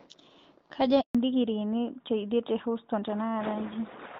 kaja indikiriini teidie tehouston tenakata nji